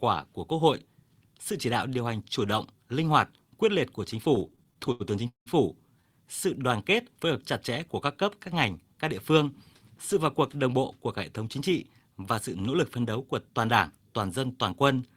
quả của Quốc hội, sự chỉ đạo điều hành chủ động, linh hoạt, quyết liệt của Chính phủ, Thủ tướng Chính phủ, sự đoàn kết phối hợp chặt chẽ của các cấp, các ngành, các địa phương, sự vào cuộc đồng bộ của cả hệ thống chính trị và sự nỗ lực phấn đấu của toàn Đảng, toàn dân, toàn quân –